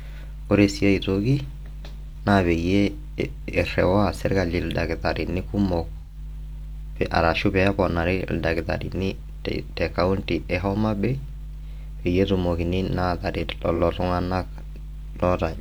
Ore si aitoki, na peyie irriwaa sirkali ildakitarini kumok arashu peponari ildakitarini tekaunti e Homabay, peyie etumokini naa ataret lolo tung'anak loota